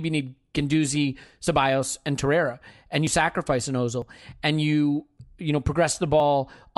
you need Guendouzi, Ceballos, and Torreira, and you sacrifice an Ozil, and you you know progress the ball